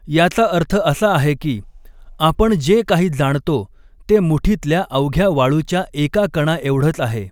याचा अर्थ असा आहे की, आपण जे काही जाणतो ते मुठीतल्या अवघ्या वाळूच्या एका कणाएवढंच आहे.